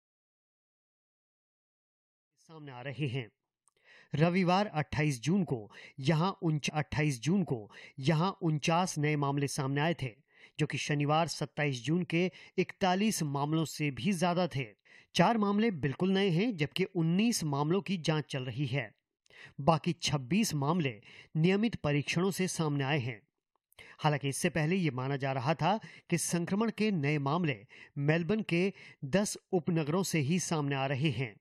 से ज़्यादा corona virus के नए मामले सामने आ रहे हैं रविवार 28 जून को यहां उनचास नए मामले सामने आए थे जो कि शनिवार 27 जून के 41 मामलों से भी ज़्यादा थे चार मामले बिल्कुल नए हैं जबकि 19 मामलों की जांच चल रही है बाकी 26 मामले नियमित परीक्षणों से सामने आए हैं हालांकि इससे पहले यह माना जा रहा था कि संक्रमण के नए मामले मेलबर्न के 10 उपनगरों से ही सामने आ रहे हैं